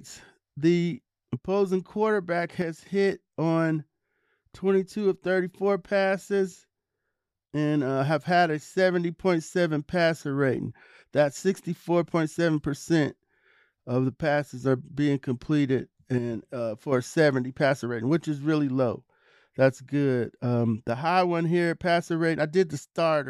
the opposing quarterback has hit on 22 of 34 passes and uh, have had a 70.7 passer rating. That's 64.7% of the passes are being completed and uh, for a 70 passer rating, which is really low. That's good. Um, the high one here, passer rating, I did the starters,